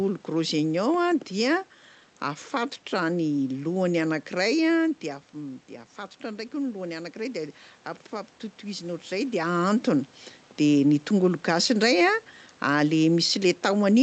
gros oignon dia afatotra ny lohany anankiray de af- m- de afatotora indray koa ny lohany anakiray de h- ampifampitohitohizina ohatr'izay de ahantona, de ny tongolo gasy indray a a- le misy le tahony